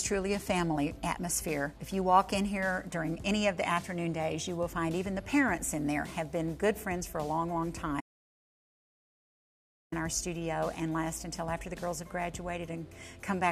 truly a family atmosphere. If you walk in here during any of the afternoon days, you will find even the parents in there have been good friends for a long, long time. in our studio and last until after the girls have graduated and come back